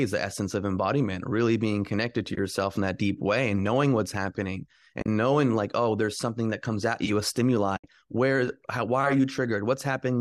the essence of embodiment really being connected to yourself in that deep way and knowing what's happening and knowing like oh there's something that comes at you a stimuli where how, why are you triggered what's happening